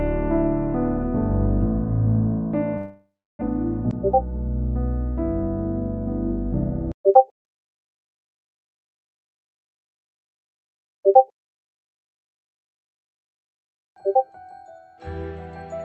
Thank you.